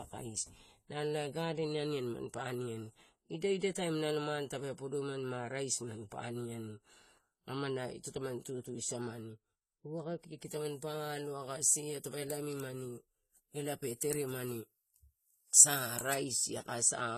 kaisi naio elae gaden aniani manpa aniani. Ida ida taimu anio mane tape podoimani ma raisi manpa aniani, amana itoi taman tutusamani waka kiki tamanipa aio kak sea tape lamimani elae pe teremani sa raisi aka sa